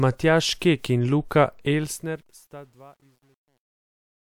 Matjaž Kek in Luka Elsner sta dva izmed njih.